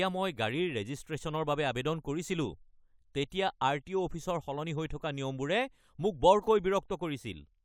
মই গাড়ীৰ ৰেজিষ্ট্ৰেশ্যনৰ বাবে আৱেদন কৰিছিলো তেতিয়া আৰটিঅ' অফিচৰ সলনি হৈ থকা নিয়মবোৰে মোক বৰকৈ বিৰক্ত কৰিছিল।